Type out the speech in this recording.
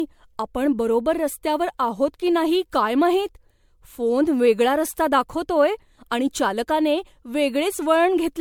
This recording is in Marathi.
आपण बरोबर रस्त्यावर आहोत की नाही काय माहित. फोन वेगळा रस्ता दाखवतोय आणि चालकाने वेगळेच वळण घेतले